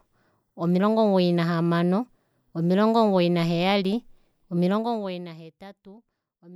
omilongo omugoyi nahamano omilongo omugoyi naheyali omilongo omugoyi nahetatu